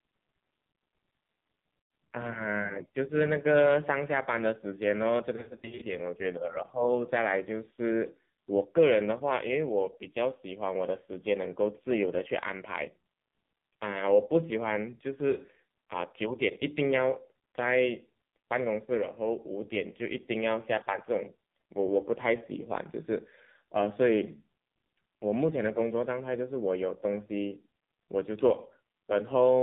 啊，嗯就是那个上下班的时间哦，这个是第一点，我觉得。然后再来就是我个人的话，因为我比较喜欢我的时间能够自由的去安排。啊，我不喜欢就是啊九点一定要在办公室，然后五点就一定要下班这种，我我不太喜欢，就是啊，所以我目前的工作状态就是我有东西我就做，然后